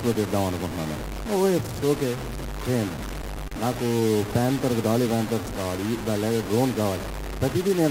తీద్దాం అనుకుంటున్నాను ఓ yes okay చేయండి నాకు ప్యాంతర్కి డాలీ ప్యాంతర్స్ కావాలి ఇవి లేదా డ్రోన్ కావాలి ప్రతిదీ నేను